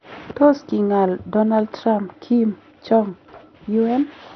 Tos king'al Donald Trump Kim Jong -Un?